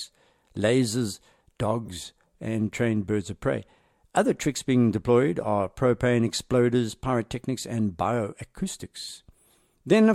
lasers, dogs, and trained birds of prey. Other tricks being deployed are propane exploders, pyrotechnics, and bioacoustics. Then, of